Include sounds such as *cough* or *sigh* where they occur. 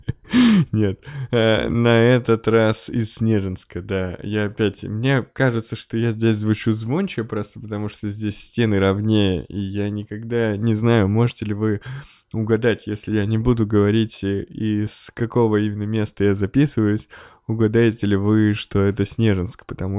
*laughs* Нет, э, на этот раз из Снежинска, да. Я опять... Мне кажется, что я здесь звучу звонче, просто потому что здесь стены ровнее, и я никогда не знаю, можете ли вы угадать, если я не буду говорить, э, из какого именно места я записываюсь, угадаете ли вы, что это Снежинск, потому